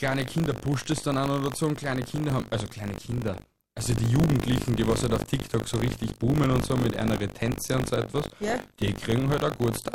Kleine Kinder pusht es dann an oder so und kleine Kinder haben, also kleine Kinder, also die Jugendlichen, die was halt auf TikTok so richtig boomen und so mit einer Tänze und so etwas, yeah. die kriegen halt auch gutes